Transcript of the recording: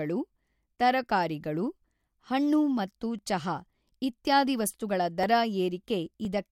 ತರಕಾರಿಗಳು, ಹಣ್ಣು ಮತ್ತು ಚಹಾ ಇತ್ಯಾದಿ ವಸ್ತುಗಳ ದರ ಏರಿಕೆ ಇದಕ್ಕೆ